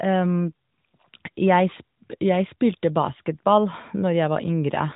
jeg sp Jeg spilte basketball når jeg var yngre